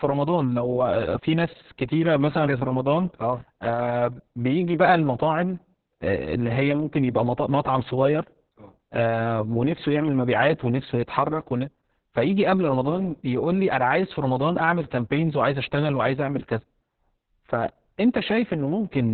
في رمضان لو في ناس كتيره مثلا في رمضان آه. اه, بيجي بقى المطاعم آه، اللي هي ممكن يبقى مطعم صغير آه. آه ونفسه يعمل مبيعات ونفسه يتحرك ون... فيجي قبل رمضان يقول لي انا عايز في رمضان اعمل كامبينز وعايز اشتغل وعايز اعمل كذا فانت شايف انه ممكن